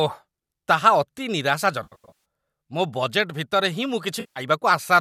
ତାହା ଅତି ନିରାଶାଜନକ। ମୋ ବଜେଟ ଭିତରେ ହିଁ ମୁଁ କିଛି ପାଇବାକୁ ଆଶା